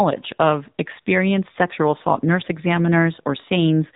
knowledge of experienced sexual assault nurse examiners or SANEs